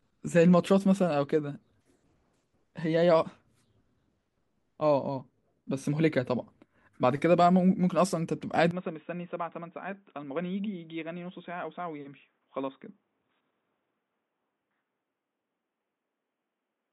زي الماتشات مثلا او كده هي هي اه اه آه، بس مهلكة طبعا بعد كده بقى مم- ممكن اصلا انت بتبقى قاعد مثلا مستني سبع تمن ساعات المغني يجي يجي يغني نص ساعة او ساعة ويمشي وخلاص كده